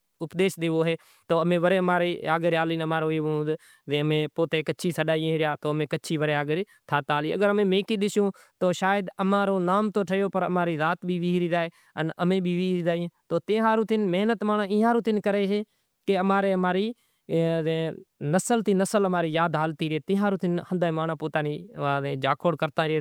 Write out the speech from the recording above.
محنت کریئیں تو نسل در نسل اماں ری یاد ہالتی